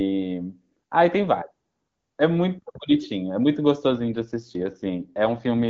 Aí tem vários. É muito bonitinho, é muito gostosinho de assistir, assim. É um filme